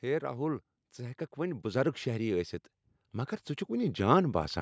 ہے راہُل، ژٕ ہیككھ وۄنۍ بُزرگ شہری ٲسِتھ ، مگر ژٕ چُھكھ وُنہِ جان باسان